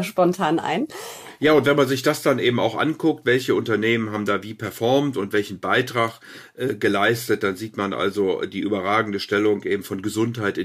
spontan ein. Ja, und wenn man sich das dann eben auch anguckt, welche Unternehmen haben da wie performt und welchen Beitrag äh, geleistet, dann sieht man also die überragende Stellung eben von Gesundheit in